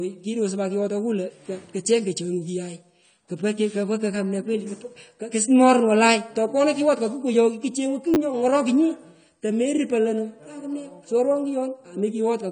kirosoi pat kighot koku lo kachegh kochengu kugai kapa kapa kamne kweli po kakesut morun wolai topkono kighot koku koyoghi kuchengu kugh nyongorokunyi tonerupo lo kakumne soro nguyon ami kighot